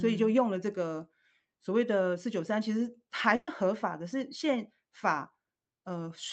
所以就用了这个所谓的四九三，其实还是合法的，是现。法呃